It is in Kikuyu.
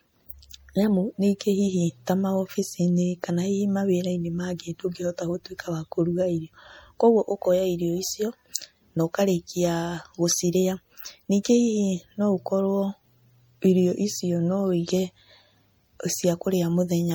nĩ amu rĩngĩ hihi ta mawobici-inĩ kana hihi mawĩra-inĩ mangĩ ndũngĩhota gũtuĩka wa kũruga irio. Kogwo ũkoya irio icio no karĩkia gũcirĩa. Ningĩ hihi no ũkorwo irio icio no wĩige cia kũrĩa mũthenya